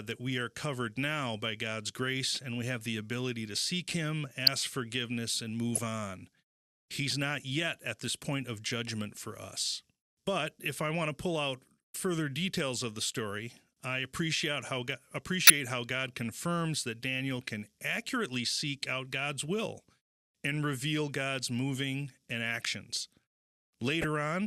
that we are covered now by God's grace and we have the ability to seek Him, ask forgiveness, and move on. He's not yet at this point of judgment for us. But if I want to pull out further details of the story, I appreciate how God, appreciate how God confirms that Daniel can accurately seek out God's will and reveal God's moving and actions. Later on,